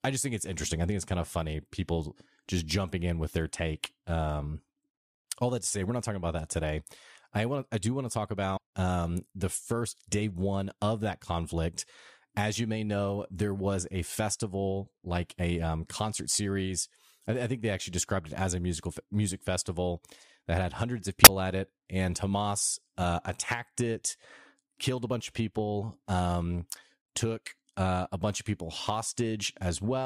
I just think it's interesting. I think it's kind of funny people just jumping in with their take. Um, all that to say, we're not talking about that today. I want, I do want to talk about um, the first day one of that conflict. As you may know, there was a festival, like a um, concert series. I, th- I, think they actually described it as a musical f- music festival that had hundreds of people at it, and Hamas uh, attacked it killed a bunch of people, um, took uh, a bunch of people hostage as